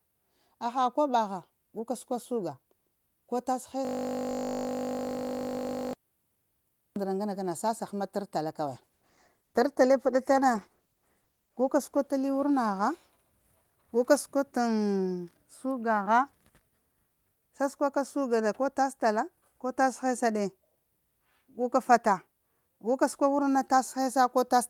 aha kobaha guka suka sugar koh tassh hessa ndaragane kana sasah tara talle bata kawai tartalle batana gika suka tali wurnaha guka suka tan suga ha sasuka ta sugarna koh tass taka koh tassa hessade guka fatta guka sukata wurna koh tass hessade koh tassh